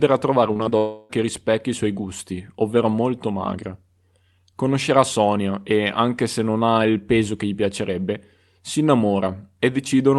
trovare una che rispecchi i suoi gusti, ovvero molto magra. Conoscerà Sonia e, anche se non ha il peso che gli piacerebbe, si innamora e decidono